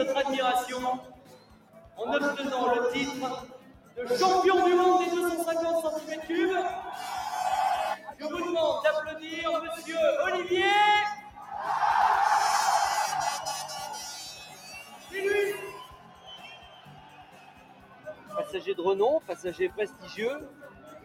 notre admiration en obtenant le titre de champion du monde des deux passager de renom, passager prestigieux, mais